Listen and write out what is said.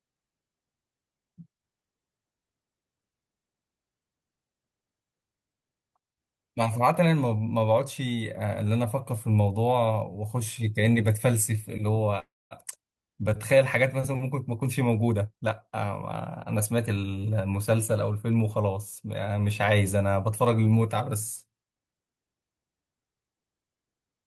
مع صراحة أنا ما ما بقعدش آه، اللي أنا أفكر في الموضوع وأخش كأني بتفلسف اللي هو بتخيل حاجات مثلا ممكن ما تكونش موجودة لا آه، ما- أنا سمعت المسلسل أو الفيلم وخلاص يعني مش عايز أنا بتفرج للمتعة بس